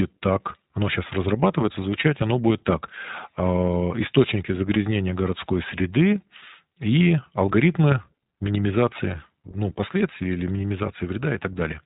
так. Оно сейчас разрабатывается, звучать оно будет так. А, источники загрязнения городской среды и алгоритмы минимизации ну, последствий или минимизации вреда и так далее.